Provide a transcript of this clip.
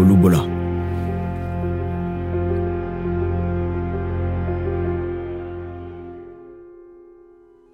Loubola.